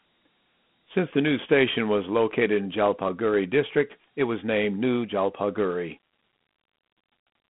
Since the new station was located in Jalpaiguri district, it was named New Jalpaiguri.